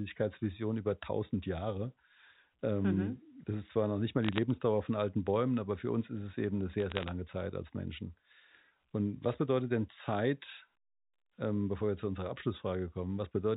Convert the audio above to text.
Nachhaltigkeitsvision über 1000 Jahre. Ähm, mhm. Das ist zwar noch nicht mal die Lebensdauer von alten Bäumen, aber für uns ist es eben eine sehr, sehr lange Zeit als Menschen. Und was bedeutet denn Zeit, ähm, bevor wir zu unserer Abschlussfrage kommen, was bedeutet